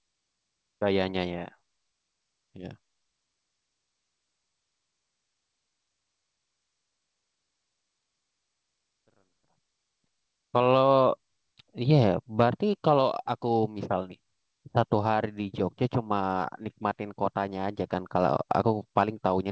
Gayanya ya. Ya. Kalau Iya, berarti kalau aku misal nih satu hari di Jogja cuma nikmatin kotanya aja kan. Kalau aku paling taunya